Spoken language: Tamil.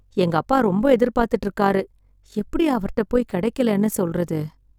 எங்க அப்பா ரொம்ப எதிர்பாத்துட்டு இருக்காரு, எப்படி அவர்ட்ட போய் கிடைக்கலேன்னு சொல்றது?